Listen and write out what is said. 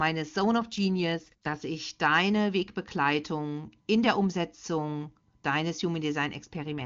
meine Zone of Genius, dass ich deine Wegbegleitung in der Umsetzung deines Human Design Experiments